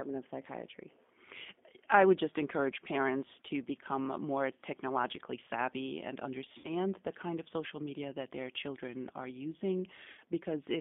of Psychiatry. I would just encourage parents to become more technologically savvy and understand the kind of social media that their children are using, because it